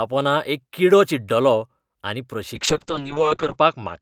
बॉलापोंदा एक किडो चिड्डलो आनी प्रशिक्षक तो निवळ करपाक म्हाका